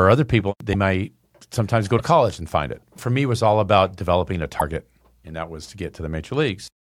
other people, they might sometimes go to college and find it. For me, it was all about developing a target, and that was to get to the major leagues.